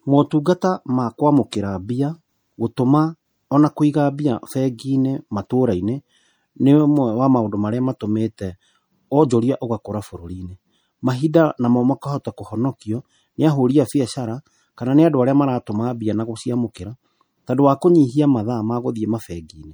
Motungata ma kwamũkĩra mbia, gũtũma ona kũiga mbia bengi-inĩ matura-inĩ, nĩ ũmwe wa maũndũ marĩa matũmĩte wonjoria ũgakũra bũrũri-inĩ. Mahinda namo makahota kũhonokio nĩ ahũri a biacara kana nĩ andũ arĩa maratũma mbia nagũciamũkĩra tondũ wa kunyihia mathaa magũthiĩ mabengi-inĩ.